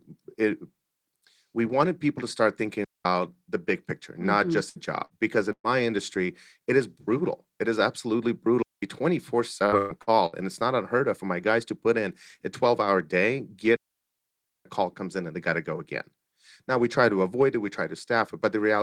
it, we wanted people to start thinking about the big picture, not mm-hmm. just a job. Because in my industry, it is brutal. It is absolutely brutal be 24 7 on call. And it's not unheard of for my guys to put in a 12 hour day, get call comes in and they got to go again. Now, we try to avoid it, we try to staff it, but the reality